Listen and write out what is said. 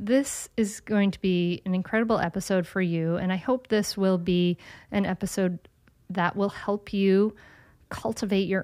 this is going to be an incredible episode for you, and I hope this will be an episode that will help you cultivate your